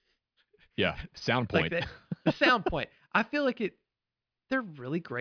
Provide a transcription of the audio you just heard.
Yeah, sound point. like the, the sound point. I feel like it. They're really great,